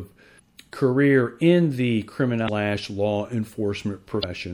career in the criminology slash law enforcement profession,